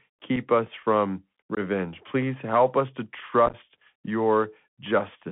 keep us from revenge. Please help us to trust your justice.